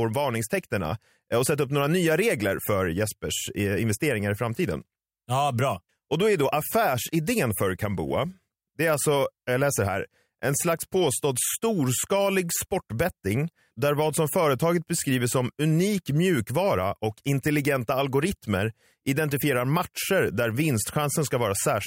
varningstecknen eh, och sätta upp några nya regler för Jespers eh, investeringar i framtiden. Ja, bra. Och då är då affärsidén för Kamboa det är alltså, jag läser här, en slags påstådd storskalig sportbetting där vad som företaget beskriver som unik mjukvara och intelligenta algoritmer identifierar matcher där vinstchansen ska vara särskilt